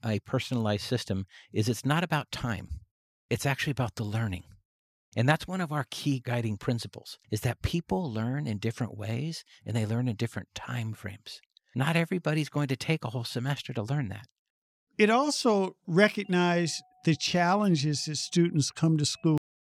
a personalized system is it's not about time, it's actually about the learning. And that's one of our key guiding principles is that people learn in different ways and they learn in different time frames. Not everybody's going to take a whole semester to learn that. It also recognized the challenges that students come to school